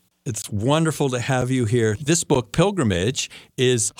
It's wonderful to have you here. This book, Pilgrimage, is